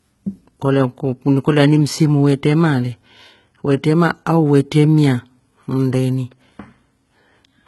kolya ni msimu wetrema le- we tera au we tremia mndeni